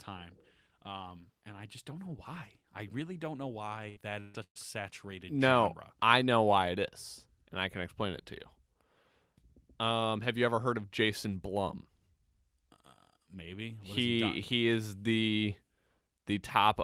time um, and I just don't know why. I really don't know why that is such a saturated no, genre. I know why it is, and I can explain it to you. Um, have you ever heard of Jason Blum? Uh, maybe what he he, he is the the top